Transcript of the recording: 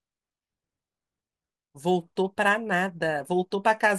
Voltou pra nada. Voltou pra casar